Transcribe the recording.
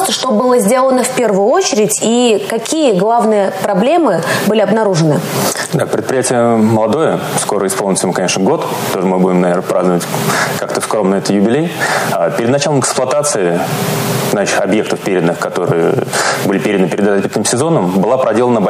что было сделано в первую очередь и какие главные проблемы были обнаружены? Да, предприятие молодое, скоро исполнится ему, конечно, год, тоже мы будем, наверное, праздновать как-то скромно это юбилей. А перед началом эксплуатации значит, объектов переданных, которые были переданы перед отопительным сезоном, была проделана